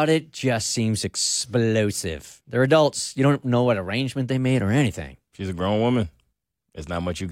it just seems explosive. They're adults. You don't know what arrangement they made or anything. She's a grown woman. There's not much you